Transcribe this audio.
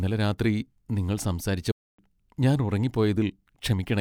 ഇന്നലെ രാത്രി നിങ്ങൾ സംസാരിച്ചപ്പോൾ ഞാൻ ഉറങ്ങിപ്പോയതിൽ ക്ഷമിക്കണേ.